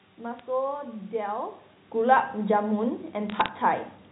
Masoor Dal Gulab Jamun and Pad Thai